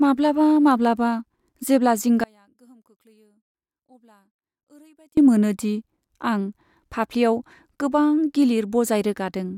माब्लाबा माब्लाबा, जेब्ला जिंगाया गोहोम खोख्लैयो, अब्ला ओरैबादि मोनोदि आं फाफ्लिआव गोबां गिलिर बजाय रोगादों।